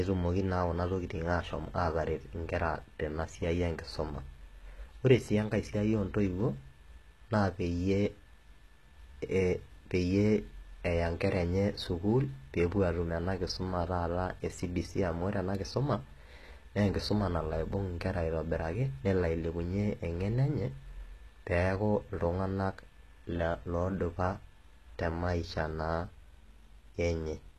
etumoki naa kuna tokitin, aashom ataret nkera tena siai enkisuma. ore sii enkae siai oontoiwuo, na peyie peyie eya nkera enye sukuul pee epo atum ena kisuma enye e cbc amu ore ena kisuma naa enkisum nalo aisum nkera aitobiraki nelo ailepunye engeno enye, peeku iltunganak, loodupa te maisha naa enye.